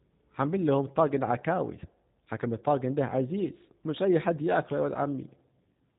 هعملهم طاجن عكاوي، حكم الطاجن ده عزيز ومش أي حد ياكله يا واد عمي